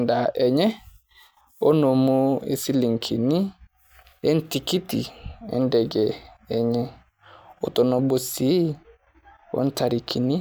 enye onomuu silingini e ntikitii endegei enye. Otonoboo sii otarikini